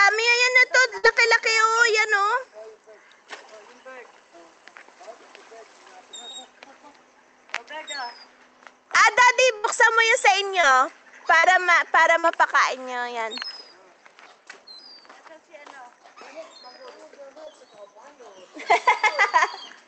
dami. Ayan na to. Laki-laki o. Oh. Yan o. Oh. Ah, Daddy, buksan mo yun sa inyo. Para, ma para mapakain nyo. Yan. Kasi ano,